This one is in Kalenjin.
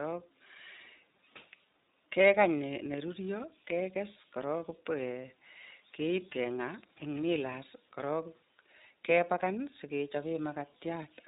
korok akebakan sikechob makatiat